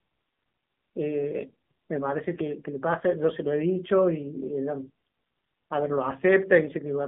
Eh, me parece que, que le pasa, yo se lo he dicho y ella, a ver, lo acepta y dice que va a